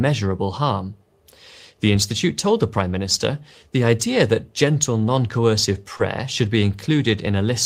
immeasurable harm. The Institute told the Prime Minister the idea that gentle, non coercive prayer should be included in a list